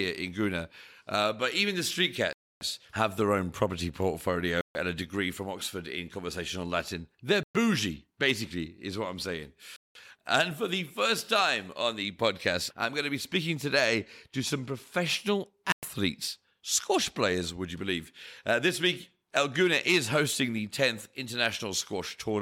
here in Gouna. Uh, but even the street cats have their own property portfolio and a degree from Oxford in conversational Latin. They're bougie, basically, is what I'm saying. And for the first time on the podcast, I'm going to be speaking today to some professional athletes, squash players, would you believe? Uh, this week, El Gouna is hosting the 10th International Squash